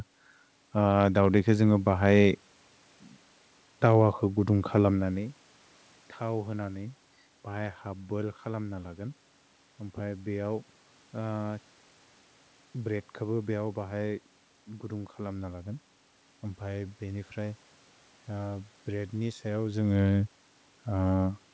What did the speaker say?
दव्दोइ क द्जुन्ग बहए तवहु गुदुन्ग् खलम् नने, तव् हन ने, बहए हब्बल् खलम् नलगन्। कम्पय बिऔ, ब्रेअद् कब बिऔ बहए गुदुन्ग् खलम् नलगन्। कम्पय बेने फ्रए, ब्रेअद् ने सय द्जुन्ग